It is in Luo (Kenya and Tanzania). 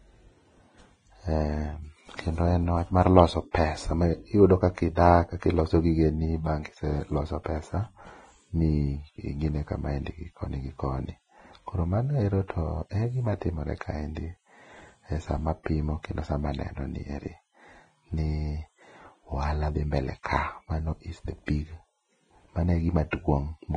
kendo en wach mar loso pesa ma iyudo kakidak, kakiloso gige ni bang' kiseloso pesa. Mi igine kama endi koni gi koni, koro manoero to e gima timore kaendi e sama apimo kendo sama aneno nieri. Ni ohala dhi mbele ka, mano is the big, mano e gima duong'